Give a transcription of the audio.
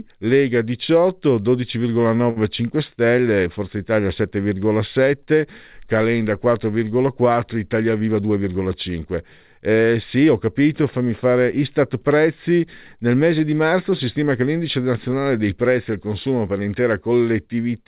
Lega 18, 12,9 5 Stelle, Forza Italia 7,7, Calenda 4,4, Italia Viva 2,5. Eh, sì, ho capito, fammi fare Istat prezzi. Nel mese di marzo si stima che l'indice nazionale dei prezzi al consumo per l'intera collettività